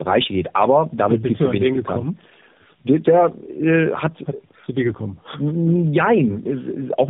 Bereiche geht. Aber da wird viel zu wenig getan. Gekommen? der, der äh, hat. Ist zu dir gekommen? Nein, Ist, ist auch